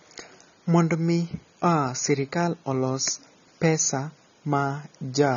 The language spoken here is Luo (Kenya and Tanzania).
Mondo omi sirikal olos pesa, ma